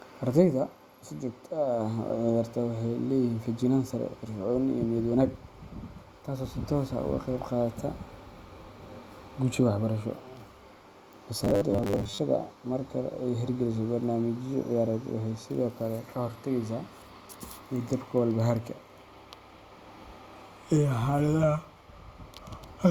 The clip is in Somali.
Ardayda si joogto ah u ciyaarta waxay leeyihiin feejignaan sare, firfircooni iyo niyad wanaag, taasoo si toos ah uga qayb qaadata guusha waxbarasho. Wasaaradda waxbarashada marka ay hirgeliso barnaamijyo ciyaareed waxay sidoo kale ka hortagaysaa niyad-jabka, walbahaarka, iyo xaaladaha